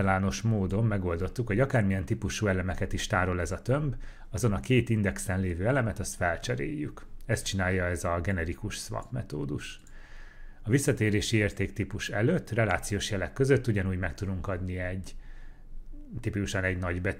általános módon megoldottuk, hogy akármilyen típusú elemeket is tárol ez a tömb, azon a két indexen lévő elemet azt felcseréljük. Ezt csinálja ez a generikus swap metódus. A visszatérési értéktípus előtt relációs jelek között ugyanúgy meg tudunk adni egy tipikusan egy nagy